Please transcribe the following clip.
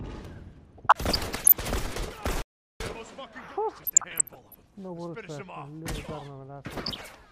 just a handful of them. No let finish them off.